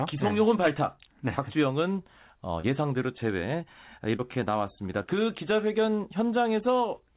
기성용은 네. 발탁, 네. 박주영은 어, 예상대로 제외 이렇게 나왔습니다. 그 기자회견 현장에서